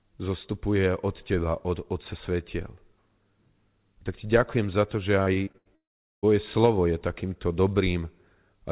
zostupuje od Teba, od Otca Svetiel. Tak Ti ďakujem za to, že aj Tvoje slovo je takýmto dobrým a